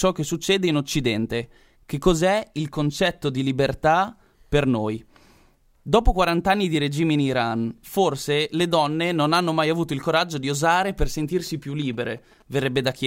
ciò che succede in Occidente, che cos'è il concetto di libertà per noi. Dopo 40 anni di regime in Iran, forse le donne non hanno mai avuto il coraggio di osare per sentirsi più libere, verrebbe da